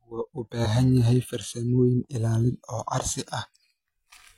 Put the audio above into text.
wuxuu u baahan yahay farsamooyin ilaalin oo casri ah.